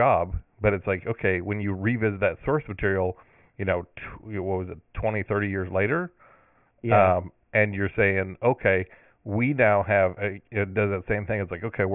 job. But it's like okay, when you revisit that source material, you know, t- what was it, 20, 30 years later, yeah. Um, and you're saying okay we now have a, it does that same thing. It's like, okay, we're